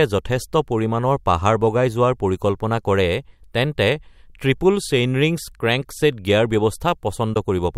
যথেষ্ট পৰিমাণৰ পাহাৰ বগাই যোৱাৰ পৰিকল্পনা কৰে, তেন্তে ট্ৰিপল-চেইনৰিংছ ক্ৰেংকছেট গিয়াৰ ব্যৱস্থা পছন্দ কৰিব